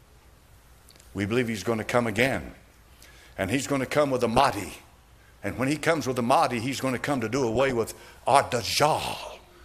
We believe he's going to come again. And he's going to come with a Mahdi. And when he comes with a Mahdi, he's going to come to do away with Ardajal." dajjal